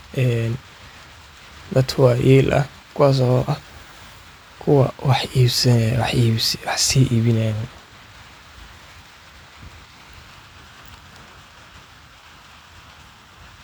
ee bulshada waa tiir muhiim ah oo dhaqanka, aqoonta iyo hiddaha laga dhaxlo, waayo waxay leeyihiin waayo-aragnimo dheer oo nolosha ah, taasoo ka dhigaysa kuwo lagu kalsoonaan karo marka laga hadlayo talo bixinta, xallinta khilaafaadka, iyo hogaaminta